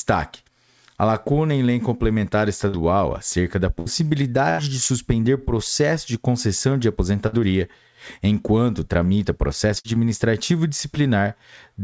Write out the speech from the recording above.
Destaque: a lacuna em lei complementar estadual acerca da possibilidade de suspender processo de concessão de aposentadoria enquanto tramita processo administrativo disciplinar,